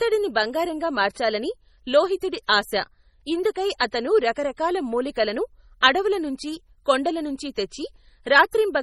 ఇత్తడిని బంగారంగా మార్చాలనీ లోహితుడి ఆశ. ఇందుకై అతను రకరకాల మూలికలను అడువులనుంచీ, కొండల నుంచీ తెచ్చి, రాత్రింబగళ్ళు